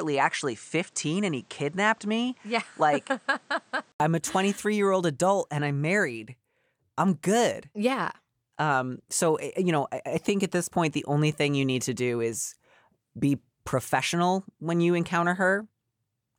actually 15 and he kidnapped me." Yeah. Like I'm a 23-year-old adult and I'm married. I'm good. Yeah. Um so eh, you know, I, I think at this point the only thing you need to do is be professional when you encounter her.